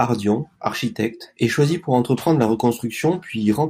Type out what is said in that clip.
Hardion, architecte, est choisi pour entreprendre la reconstruction, puis